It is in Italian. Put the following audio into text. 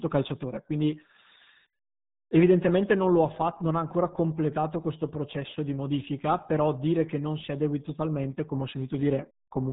calciatore. Quindi evidentemente non lo ha fatto, non ha ancora completato questo processo di modifica, però dire che non si adegui totalmente, come ho sentito dire comunque